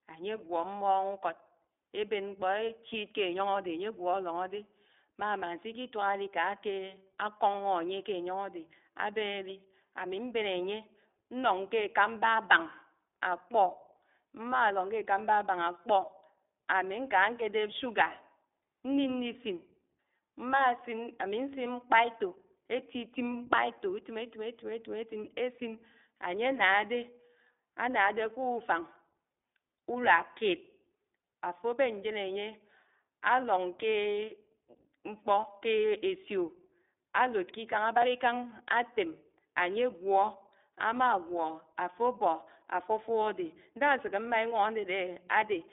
ányé gwó mmón ùkód ébén mkpó échid ké áyóñ ádè ányégwò áléñó dé, ámámá ñsíkítùák álíká kééé ákóñó ányé ké áyóñ adé ábén álí àmí mbén ányé ñtóñ ké àkàmbá, ábáñ ákpó, mmá ióñ ké ekàmbá ábáñ ákpò, ámí ñká ñkédeb sugar ñníní sín, mmasin amí ñsín mkpáétò, étitim mkpáétò étìm étìm étìm étìm étìm ésin ányé ánádé, anádé kùfañ ùùá ked, áfòbén ñjén ányé álóñ kéééé mkpó kééé ésío álòd k’íkáñ ábárá íkàñ, átém ányé gwó, amá gwò áfòbó áfófób ádé. Ñtáhá ánséké má íwóñ ándédé ádé